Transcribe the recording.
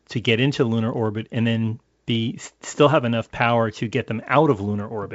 to get into lunar orbit and then be still have enough power to get them out of lunar orbit